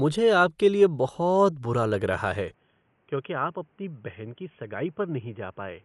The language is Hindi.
मुझे आपके लिए बहुत बुरा लग रहा है क्योंकि आप अपनी बहन की सगाई पर नहीं जा पाए।